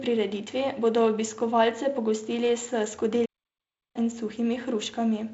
prireditvi bodo obiskovalce pogostili s skodelico in suhimi hruškami.